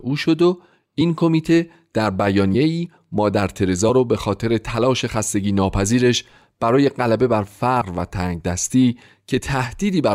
او شد و این کمیته در بیانیه‌ای مادر ترزا رو به خاطر تلاش خستگی ناپذیرش برای غلبه بر فقر و تنگ دستی که تهدیدی برای